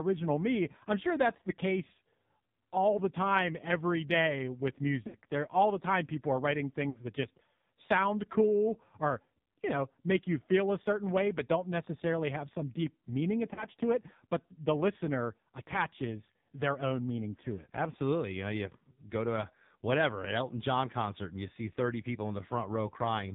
original me. I'm sure that's the case all the time, every day with music. There, all the time, people are writing things that just sound cool or you know, make you feel a certain way, but don't necessarily have some deep meaning attached to it. But the listener attaches their own meaning to it. Absolutely. You know, you go to a whatever an Elton John concert and you see 30 people in the front row crying,